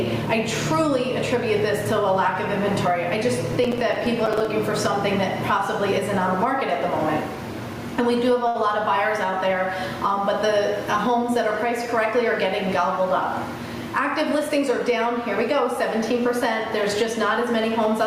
I truly attribute this to a lack of inventory. I just think that people are looking for something that possibly isn't on the market at the moment. And we do have a lot of buyers out there, um, but the uh, homes that are priced correctly are getting gobbled up. Active listings are down, here we go, 17%. There's just not as many homes on